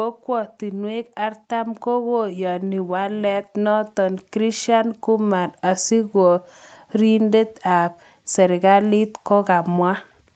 kokwotunwek 40 kokoyoni walet noton, Krishan Kumar, asikoridet ab serkalit kokamwa.